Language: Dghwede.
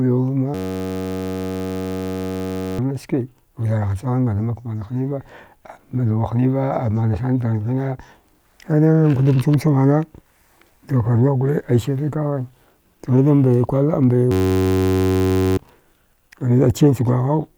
wuliwavama kwarnachske vjarha chagha agana mak mana hniva naluwa hniva amana sana dghindghine ainighighnkwada mchumcha mana dakwarwigh gole ai sirni kaghi dghidabe kwarlaɗambe zɗa chinch